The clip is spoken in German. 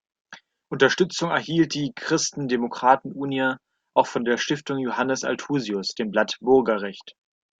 Unterstützung erhielt die "Christen-Democraten Unie" auch von der "Stiftung Johannes Althusius", dem Blatt "Burgerrecht.